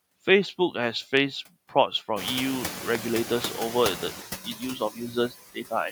Facebook has faced probes from E U regulators over its use of user data and